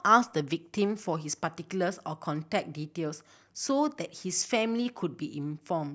ask the victim for his particulars or contact details so that his family could be informed